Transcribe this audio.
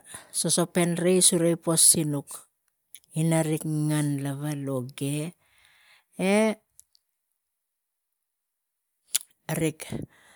sosopen reis ura po sinuk inarik ngen loge e rik